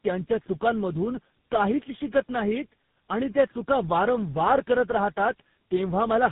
त्यांच्या चुकांमधून काहीच शिकत नाहीत आणि त्या चुका वारंवार करत राहतात तेव्हा मला